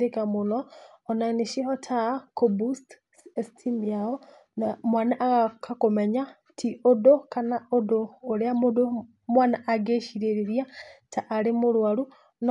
mũno, ona nĩcihotaga kũ boost esteem yao, na mwana agoka kũmenya, ti ũndũ, kana ũndũ ũrĩa mũndũ, mwana angĩcirĩrĩria ta arĩ mũrwaru, no